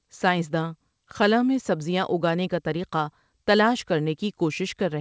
science داں خلا میں سبزیاں اگانے کا طریقہ تلاش کرنے کی کوشش کر